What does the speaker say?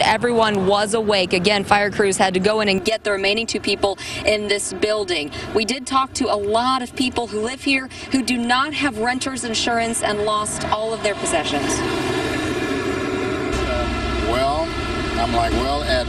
everyone was awake. Again, fire crews had to go in and get the remaining two people in this building. We did talk to a lot of people who live here who do not have renter's insurance and lost all of their possessions. Well, I'm like, well, at